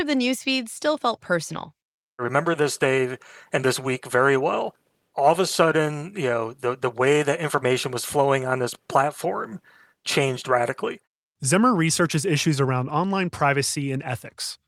of the newsfeed still felt personal. I remember this day and this week very well. All of a sudden, you know, the, the way that information was flowing on this platform changed radically. Zimmer researches issues around online privacy and ethics.